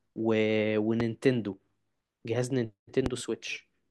و... ونينتندو جهاز نينتندو سويتش